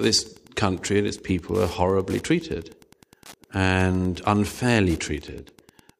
this country and its people are horribly treated and unfairly treated.